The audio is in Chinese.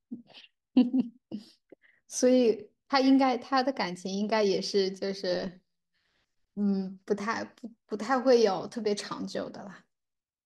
所以他应该他的感情应该也是就是，嗯，不太不不太会有特别长久的啦。